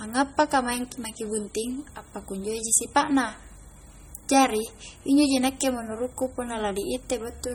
angappa ka maing ki-maing ki bunting appakunjoi ji sipa' na, jari injo ji nakke menurukku punna la di itte battu